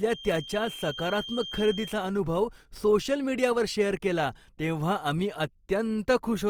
त्याच्या सकारात्मक खरेदीचा अनुभव सोशल मीडियावर शेअर केला तेव्हा आम्ही अत्यंत खुश